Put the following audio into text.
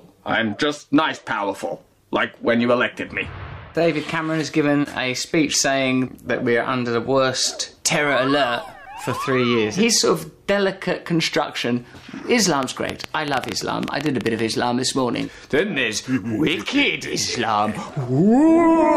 I'm just nice powerful, like when you elected me. David Cameron has given a speech saying that we are under the worst terror alert for three years. His sort of delicate construction. Islam's great. I love Islam. I did a bit of Islam this morning. Then there's wicked Islam. Ooh,